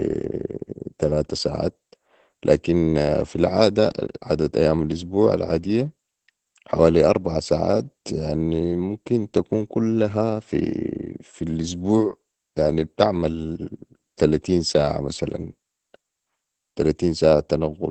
تلاته ساعات لكن في العاده عدت أيام الاسبوع العادية حوالي اربعه ساعات يعني ممكن تكون كلها في الأسبوع يعني بتعمل تلتين ساعه مثلا تلتين ساعه تنقل